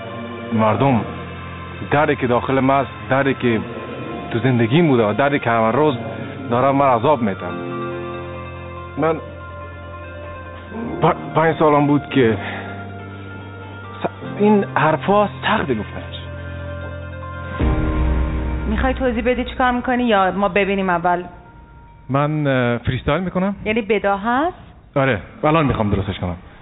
مردم دردی که داخل من است دردی که تو زندگی بوده و دردی که همه روز دارم من عذاب میتم من پنج سالم بود که این حرفا سخت گفتنش میخوای توضیح بدی چیکار میکنی یا ما ببینیم اول من فریستایل میکنم یعنی بدا هست آره الان میخوام درستش کنم